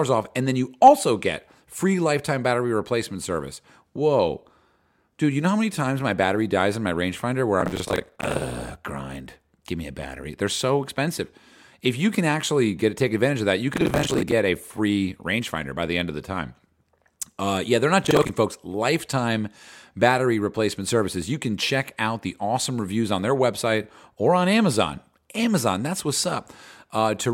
off and then you also get free lifetime battery replacement service. Whoa. Dude, you know how many times my battery dies in my rangefinder where I'm just like, ugh, grind give me a battery. They're so expensive. If you can actually get take advantage of that, you could eventually get a free rangefinder by the end of the time. Uh, yeah, they're not joking, folks. Lifetime battery replacement services. You can check out the awesome reviews on their website or on Amazon. Amazon, that's what's up. Uh, to